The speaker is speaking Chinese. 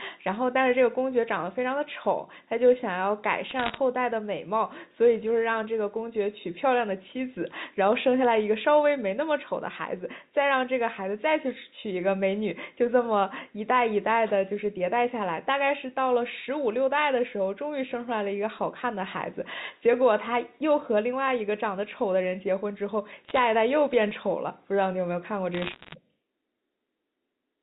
然后但是这个公爵长得非常的丑，他就想要改善后代的美貌，所以就是让这个公爵娶漂亮的妻子，然后生下来一个稍微没那么丑的孩子，再让这个孩子再去娶一个美女，就这么一代一代的，就是迭代下来，大概是到了十五六代的时候，终于生出来了一个好看的孩子，结果他又和另外一个长得丑的人结婚之后，下一代又变丑了。不知道你有没有看过这个视